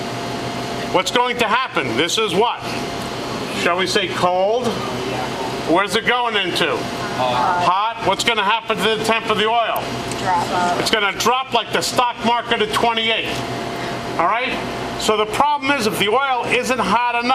What's going to happen? This is what? Shall we say cold? Where's it going into? Hot. What's going to happen to the temp of the oil? Drop. It's going to drop like the stock market at 28. All right? So the problem is if the oil isn't hot